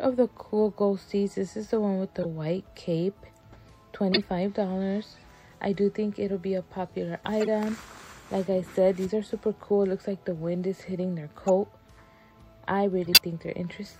of the cool ghosties. seeds, this is the one with the white cape, $25. I do think it'll be a popular item. Like I said, these are super cool. It looks like the wind is hitting their coat. I really think they're interesting